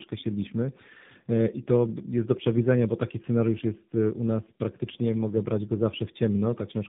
siedliśmy e, i to jest do przewidzenia, bo taki scenariusz jest e, u nas praktycznie, mogę brać go zawsze w ciemno. Ta książka